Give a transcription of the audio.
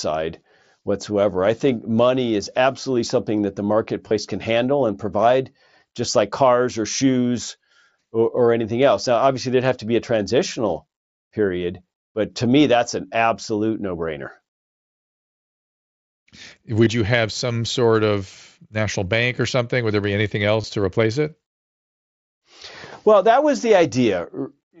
upside whatsoever. I think money is absolutely something that the marketplace can handle and provide just like cars or shoes or, or anything else. Now, obviously, there'd have to be a transitional period, but to me, that's an absolute no brainer. Would you have some sort of national bank or something? Would there be anything else to replace it? Well, that was the idea.